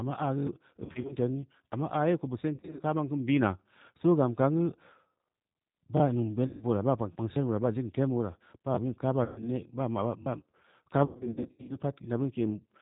amma aa geu bu pī bun tedn ni, amma aayee ko bu seng kin geu kaa ban gbi’naa soo gam kan geu ban naam veneb ulura, baa bob kpengsel bu aleura baa sikn tem bue uleura, baa kaa gbih, kaa ba gbi’ m̄ geu pad m̄a bin ke’n neb